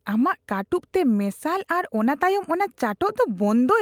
ᱟᱢᱟᱜ ᱠᱟᱹᱴᱩᱵ ᱛᱮ ᱢᱮᱥᱟᱞ ᱟᱨ ᱚᱱᱟ ᱛᱟᱭᱚᱢ ᱚᱱᱟ ᱪᱟᱴᱚᱜ ᱫᱚ ᱵᱚᱱᱫᱚᱭ